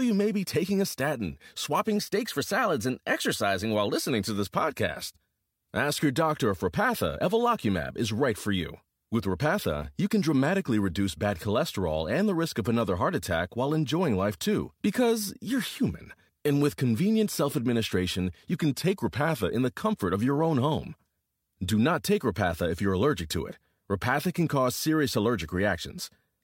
you may be taking a statin, swapping steaks for salads, and exercising while listening to this podcast? Ask your doctor if Repatha Evolocumab is right for you. With Repatha, you can dramatically reduce bad cholesterol and the risk of another heart attack while enjoying life too, because you're human. And with convenient self administration, you can take Repatha in the comfort of your own home. Do not take Repatha if you're allergic to it. Repatha can cause serious allergic reactions.